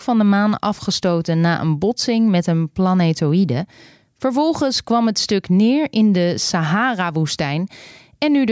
van de maan afgestoten na een botsing met een planetoïde. Vervolgens kwam het stuk neer in de Sahara-woestijn en nu